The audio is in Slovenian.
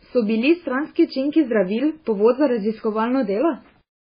So bili stranski učinki zdravil povod za raziskovalno delo?